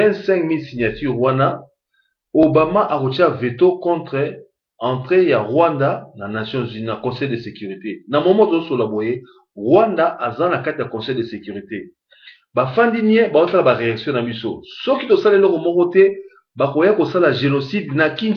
25 000 signature wana obama akotia veto contre entrée ya rwanda na nations unies na conseil de sécurité na momo tozosola boye rwanda aza na kati ya conseil de sécurité bafandi nie baotala réaction na biso soki tosala eloko moko te bakoya kosala génocide na